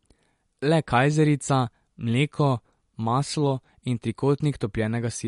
Le kajzerica, mleko, maslo in trikotnik topljenega